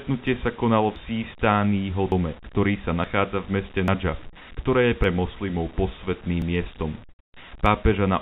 Stretnutie sa konalo v Sístánýho dome, ktorý sa nachádza v meste Najaf, ktoré je pre moslimov posvetným miestom. Pápeža na